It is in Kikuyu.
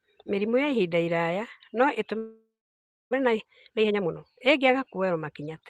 Mĩrimũ ya ihinda iraya no ĩtũme na ihenya mũno ĩngĩaga kuoyerwo makinya